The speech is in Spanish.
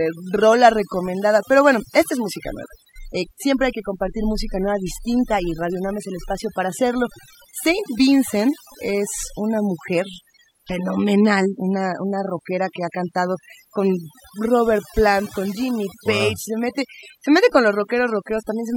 rola recomendada. Pero bueno, esta es música nueva. Eh, siempre hay que compartir música nueva distinta y Radio es el espacio para hacerlo. Saint Vincent es una mujer fenomenal, una, una rockera que ha cantado con Robert Plant, con Jimmy Page, se mete, se mete con los rockeros rockeros, también se